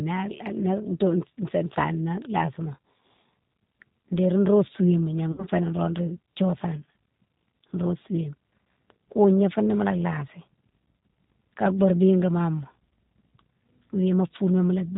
na sana lasimo déri nro souwéma gnama féni nro ro thiosana, nro souwéma kougna founé mola lasi, ka boure bikima ma wima foule ma mola déye